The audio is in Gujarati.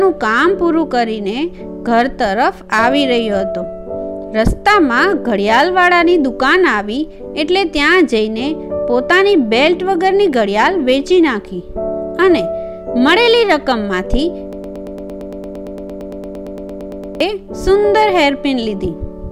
કામ પૂરું કરીને ઘર તરફ આવી રહ્યો હતો રસ્તામાં ઘડિયાળવાળાની દુકાન આવી એટલે ત્યાં જઈને પોતાની બેલ્ટ વગરની ઘડિયાળ વેચી નાખી અને મળેલી રકમમાંથી સુંદર હેરપિન લીધી